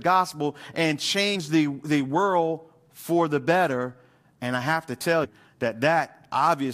gospel and change the, the world for the better. And I have to tell that that